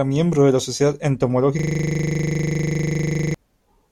miembro de la Sociedad Entomológica